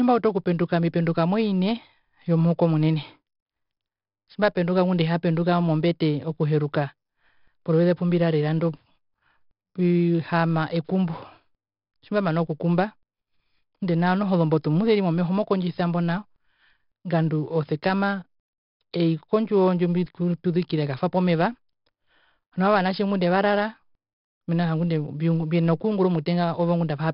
tjimbautu okupenduka mbipenduka moine yomuhukomunene. Tjimbapenduka ngunda ehapenduka mombete okuheruka poruveze pumbirarerando mbihaama ekumbu, tjimbamana okukumba ngundee nao noho ozombotu omuzeri momeho mokondjisa mbo nao, ngandu osekama ei kondjiwo ndji kutuzikira ekatwapo omeva. nao ovanatje ngundee varara mena rokutja ngundee mbiyenena okuungura omutenga ngunda owo